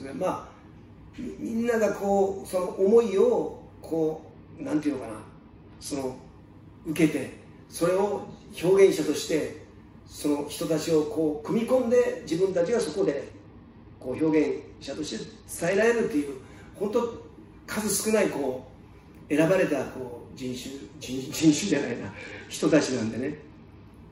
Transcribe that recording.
すが、まあ、みんながこうその思いをこうなんていうのかなその受けてそれを表現者としてその人たちをこう組み込んで自分たちがそこでこう表現者として伝えられるっていう本当数少ないこう選ばれたこう人種人種じゃないな人たちなんでね、